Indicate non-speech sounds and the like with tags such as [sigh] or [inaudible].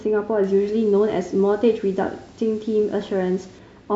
Singapore is usually known as Mortgage [unintelligible] Term Assurance or